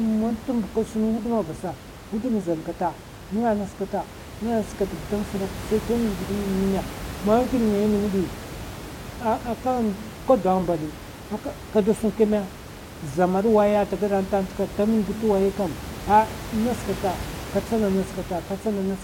mu man tbmb ka sun wuduma vasa, wudum zan kata, nènga nas kata. nènga nas kat gudam sdok. sai ta min gid in minmina ma gid ngai in min ai, aka dwa mbali kada sun ka mè? Zaman waya ta gada tn'ta kat ta min gid twaya kam. ah in nas kata ka tsana nas kata, ka tsana nas